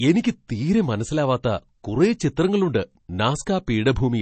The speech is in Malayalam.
എനിക്ക് തീരെ മനസ്സിലാവാത്ത കുറെ ചിത്രങ്ങളുണ്ട് നാസ്ക പീഠഭൂമിയിൽ!